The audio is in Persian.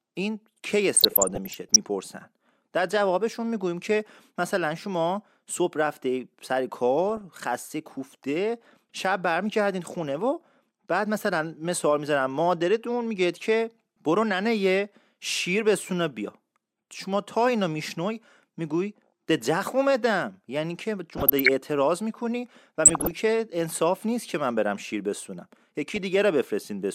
این کی استفاده میشه میپرسن در جوابشون میگویم که مثلا شما صبح رفته سر کار خسته کوفته شب برمیگردین خونه و بعد مثلا مثال میزنم مادرتون میگه که برو ننه یه شیر بسونه بیا شما تا اینو میشنوی میگوی ده زخم اومدم یعنی که شما ده اعتراض میکنی و میگوی که انصاف نیست که من برم شیر بسونم یکی دیگه رو بفرستین